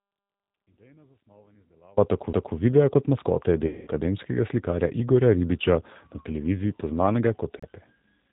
Idejna zasnova in izdelava tako videa kot maskote je akademskega slikarja Igorja Ribiča, na televiziji poznanega kot Pepe.